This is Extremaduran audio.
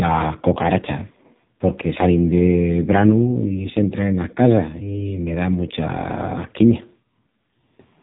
Las cocarachas, porque salin de branu i s'entran enas casas i me da mucha asquiña.